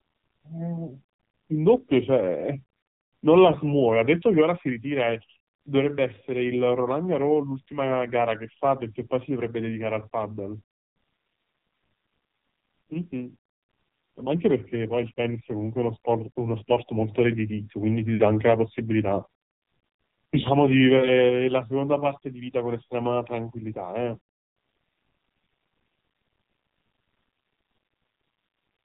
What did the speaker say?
In doppio, cioè, non la smuove. Ha detto che ora si ritira. e Dovrebbe essere il Roland Garros l'ultima gara che fa, ha detto che poi si dovrebbe dedicare al paddle. Mhm. Ma anche perché poi il tennis è comunque uno sport, uno sport molto redditizio, quindi ti dà anche la possibilità, diciamo, di vivere la seconda parte di vita con estrema tranquillità, eh.